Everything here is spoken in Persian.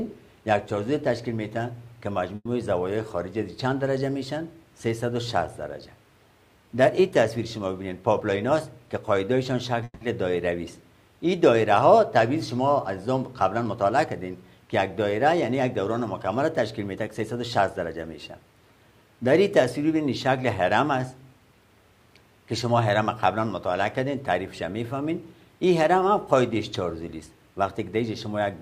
یک چارزلی تشکیل میتن که مجموع زوایای خارجی چند درجه میشن 360 درجه در این تصویر شما ببینید پاپلایناست که قایدهایشان شکل دایروی است این دایره ها طبیعی شما از قبلا مطالعه کردین که یک دایره یعنی یک دوران مکمل تشکیل می که 360 درجه میشه در این تصویر ببینید شکل هرم است که شما هرم قبلا مطالعه کردین تعریفش میفهمین این هرم هم قایدش 4 است وقتی که دیجه شما یک